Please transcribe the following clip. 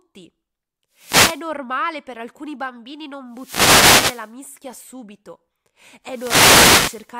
tutti. È normale per alcuni bambini non buttarsi nella mischia subito. È normale cercare